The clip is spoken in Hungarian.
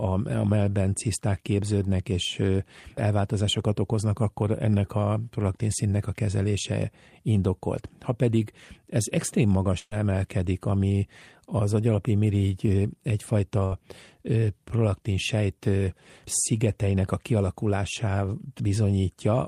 a, a melben ciszták képződnek, és elváltozásokat okoznak, akkor ennek a prolaktin szintnek a kezelése indokolt. Ha pedig ez extrém magasra emelkedik, ami az agyalapi mirigy egyfajta prolaktin sejt szigeteinek a kialakulását bizonyítja,